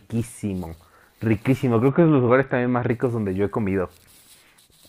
riquísimo, riquísimo. Creo que es de los lugares también más ricos donde yo he comido.